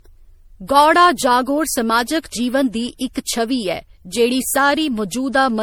गौड़ा जागोर समाजिक जीवन दी इक छवि ऐ, जेह्‌‌ड़ी सारी मजूदा